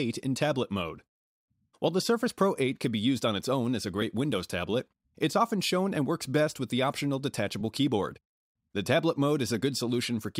8 in tablet mode. While the Surface Pro 8 can be used on its own as a great Windows tablet, it's often shown and works best with the optional detachable keyboard. The tablet mode is a good solution for